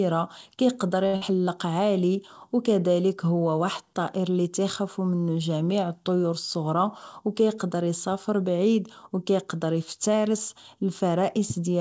كيقدر يحلق عالي وكذلك هو الطائر اللي تخاف منه جميع الطيور الصغرى ويقدر يسافر بعيد ويقدر يفترس الفرائس ديالو